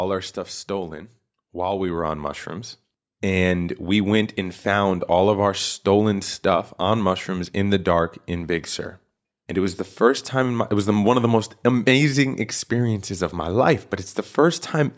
all our stuff stolen while we were on mushrooms. And we went and found all of our stolen stuff on mushrooms in the dark in Big Sur. And it was the first time, my, it was the, one of the most amazing experiences of my life. But it's the first time